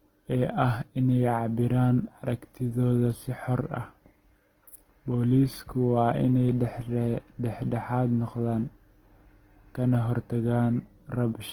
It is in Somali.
ee ah inay cabbiraan aragtidooda si xor ah. Boolisku waa inay dhex-dhexaad noqdaan, kana hortagaan rabshado